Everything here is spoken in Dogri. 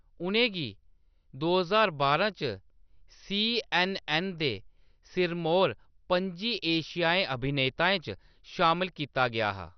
उʼनें गी दो ज्हार बारां च सी.ऐन्न.ऐन्न. दे सिरमौर पं'जी एशियाई अभिनेताएं च शामल कीता गेआ हा।